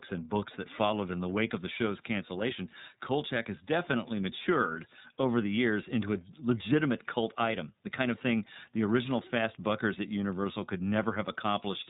and books that followed in the wake of the show's cancellation, Kolchak has definitely matured over the years into a legitimate cult item, the kind of thing the original fast buckers at Universal could never have accomplished